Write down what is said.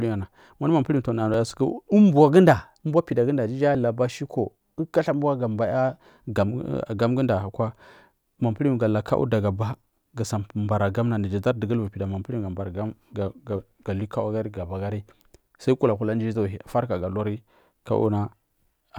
yarda wandu manpuwu umboguda du manpihnu umbor pidaguda duja laba shasha ukatha umbo ga baya gam agam duda akwa manpihiu ga la kawu daga aba gasa bar agamuna naja ada pida adar ndugul ga bari gam ga liukawu agari sai kuka kula jan nduja ga farka ga zuwa ulari kawuna